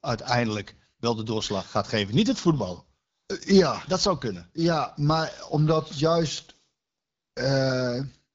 uiteindelijk wel de doorslag gaat geven. Niet het voetbal. Eh, ja. Dat zou kunnen. Ja, maar omdat juist... Eh,